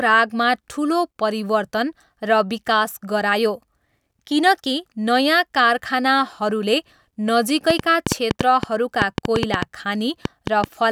प्रागमा ठुलो परिवर्तन र विकास गरायो, किनकि नयाँ कारखानाहरूले नजिकैका क्षेत्रहरूका कोइला खानी र